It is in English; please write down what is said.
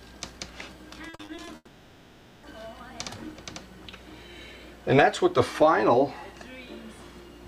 And that's what the final,